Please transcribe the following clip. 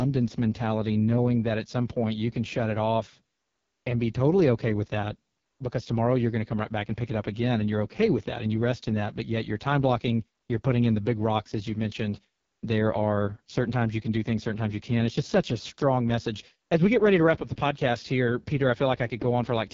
abundance mentality, knowing that at some point you can shut it off and be totally okay with that because tomorrow you're going to come right back and pick it up again and you're okay with that and you rest in that, but yet you're time blocking, you're putting in the big rocks, as you mentioned. There are certain times you can do things, certain times you can. It's just such a strong message. As we get ready to wrap up the podcast here, Peter, I feel like I could go on for like